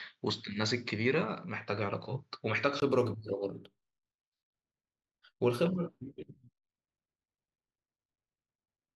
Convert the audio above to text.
وسط الناس الكبيرة محتاج علاقات ومحتاج خبرة كبيرة برضه والخبرة